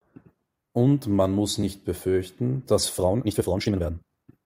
Und man muss nicht befürchten, dass Frauen nicht für Frauen stimmen werden.